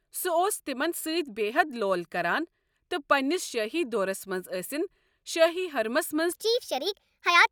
، سُہ اوس تِمن ستۍ بے حد لول کران تہٕ پننِس شٲہی دورس منٛز ٲسِن شٲہی حرمس منٛز چیف شریک حیات